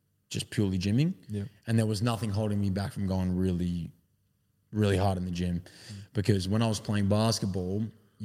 just purely gymming. Yeah. And there was nothing holding me back from going really, really hard in the gym. Mm. Because when I was playing basketball, you